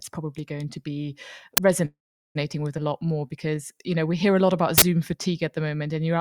it's probably going to be resonating with a lot more because you know we hear a lot about zoom fatigue at the moment and you're